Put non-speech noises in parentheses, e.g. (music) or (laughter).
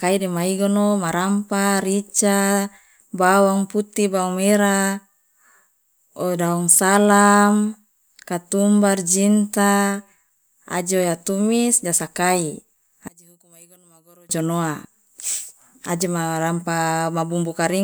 dema igono ma rampa rica bawang putih bawang merah o daong salam katumbar jinta aje ja tumis ja sakai aje huku ma igono ma goro jo noa (noise) aje ma rampa ma bumbu karing